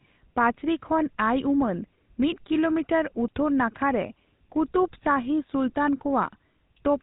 ᱯᱟᱹᱪᱨᱤ ᱠᱷᱚᱱ ᱟᱭ ᱩᱢᱟᱹᱱ ᱢᱤᱫ ᱠᱤᱞᱳᱢᱤᱴᱟᱨ ᱩᱛᱛᱚᱨ ᱱᱟᱠᱷᱟ ᱨᱮ ᱠᱩᱛᱩᱵᱽ ᱥᱟᱦᱤ ᱥᱩᱞᱛᱟᱱ ᱠᱚᱣᱟᱜ ᱛᱚᱯᱟ